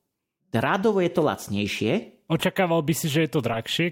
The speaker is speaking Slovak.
Rádovo je to lacnejšie. Očakával by si, že je to drahšie,